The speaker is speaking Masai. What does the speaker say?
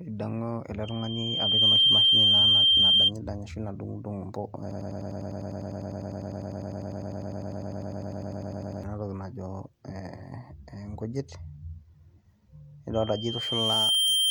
idongo ele tungani apik enoshi mashini nadanyidany ashu nadungdung enatoki najo eeh inkujit, nidoolta ajo itushula